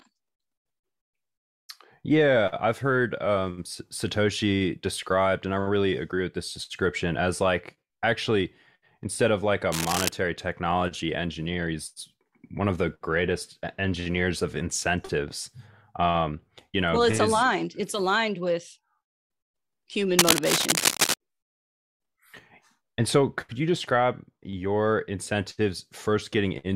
Yeah, I've heard um, Satoshi described, and I really agree with this description as like actually instead of like a monetary technology engineer, he's one of the greatest engineers of incentives. Um, you know, well, it's his, aligned. It's aligned with human motivation. And so, could you describe your incentives first getting into